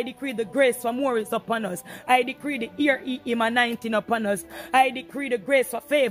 decree the grace for more is upon us. I decree the ear e Ema upon us. I decree the grace for favor